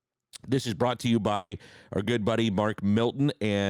This is brought to you by our good buddy Mark Milton and